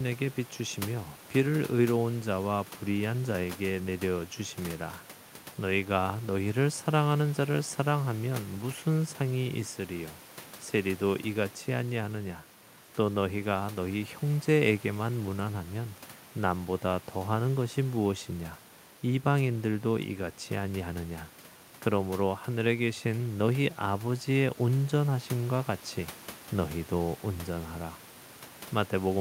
비추시며 비를 의로운 자와 불의한 자에게 내려 주심이라. 너희가 너희를 사랑하는 자를 사랑하면 무슨 상이 있으리요? 세리도 이같이 아니하느냐? 또 너희가 너희 형제에게만 무난하면 남보다 더하는 것이 무엇이냐? 이방인들도 이같이 아니하느냐? 그러므로 하늘에 계신 너희 아버지의 온전하심과 같이 너희도 온전하라. 마태복음